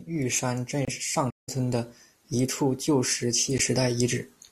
玉山镇上村的一处旧石器时代遗址。